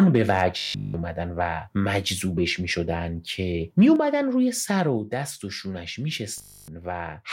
به وجد میومدن و مجذوبش میشدن که میومدن روی سر و دست و شونش میشستن و